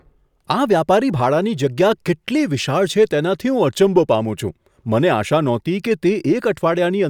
આ વ્યાપારી ભાડાની જગ્યા કેટલી વિશાળ છે તેનાથી હું અચંબો પામું છું. મને આશા નહોતી કે તે એક અઠવાડિયાની